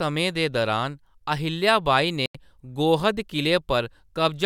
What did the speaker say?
समें दे दुरान, अहिल्या बाई ने गोहद क़िले पर कब्जा